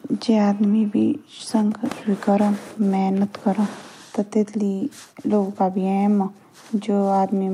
अदामी संघर्ष बी करो मेहनत करो। टी टेटकी भूमिका बी एहम ए। जे अदामी